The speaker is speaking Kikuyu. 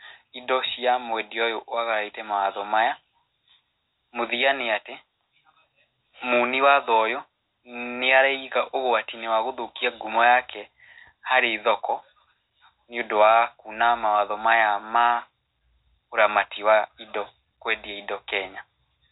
indo cia mwendia ũyũ wagararĩte mawatho maya. Mũthia nĩ atĩ muni watho ũyũ nĩareiga ũgwatinĩ wa gũthũkia ngumo yake harĩ thoko nĩũndũ wa kuna mawatho maya ma ũramati wa kwendia indo Kenya.